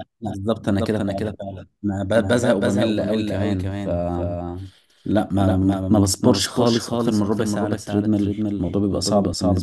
لا بالظبط انا كده فعلا ما ب- بزهق وبمل قوي كمان ف لا ما ما بصبرش خالص اكتر من ربع ساعه على التريدميل الموضوع بيبقى صعب